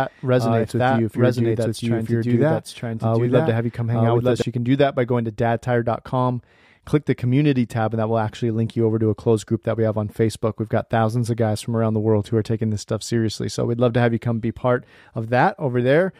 Uh, if that resonates with you, if you're a dude that's trying to do that, uh, we'd love to have you come hang out with us. You can do that by going to dadtired.com click the community tab, and that will actually link you over to a closed group that we have on Facebook. We've got thousands of guys from around the world who are taking this stuff seriously. So we'd love to have you come be part of that over there.